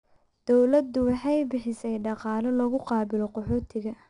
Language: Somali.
Dawladdu waxay bixisay dhaqaale lagu qaabilo qaxootiga.